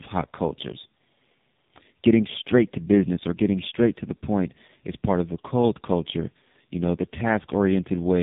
hot cultures. Getting straight to business or getting straight to the point is part of the cold culture, you know, the task oriented way